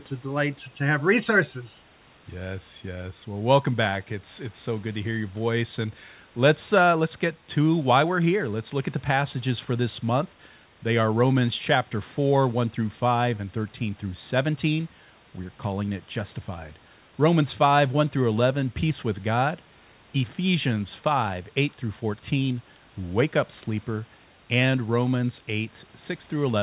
it's a delight to have resources Yes, yes. Well, welcome back. It's it's so good to hear your voice, and let's uh, let's get to why we're here. Let's look at the passages for this month. They are Romans chapter four, one through five, and thirteen through seventeen. We're calling it justified. Romans five, one through eleven, peace with God. Ephesians five, eight through fourteen, wake up sleeper, and Romans eight, six through